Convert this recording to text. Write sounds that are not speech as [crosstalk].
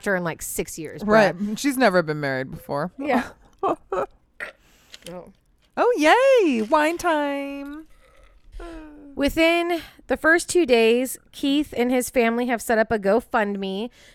to her in like six years. Right. But. She's never been married before. Yeah. [laughs] oh. Oh, yay! Wine time. Within the first two days, Keith and his family have set up a GoFundMe